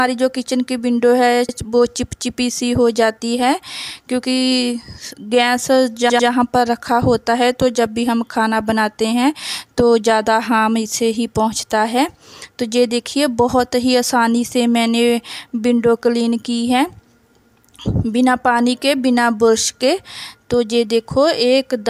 जो किचन की विंडो है वो चिपचिपी सी हो जाती है क्योंकि गैस जहाँ पर रखा होता है तो जब भी हम खाना बनाते हैं तो ज़्यादा हाम इसे ही पहुँचता है तो ये देखिए बहुत ही आसानी से मैंने विंडो क्लीन की है बिना पानी के बिना ब्रश के तो ये देखो एकदम